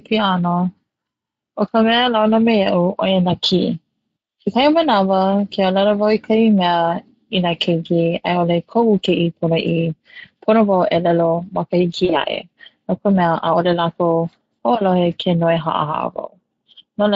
piana, o ka mea e launa me iaʻu ʻoia no kī, kekahi manawa ke ʻōlelo wau i kahi mea i na keiki aiʻole koʻu keiki ponoʻi wau e ʻōlelo ma kahi kī aʻe, no ka mea ʻaʻole lākou hoʻolohe ke noi haʻahaʻawau, no